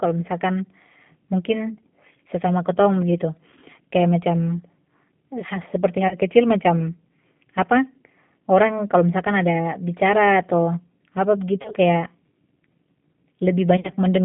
kalo misalkan mungkin sesama kitong begitu kaya macam seperti hal kecil macam orang kalo misalkan ada bicara ato apa begitu kaya lebih banyak